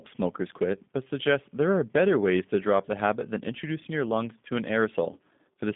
smokers quit, but suggests there are better ways to drop the habit than introducing your lungs to an aerosol. For the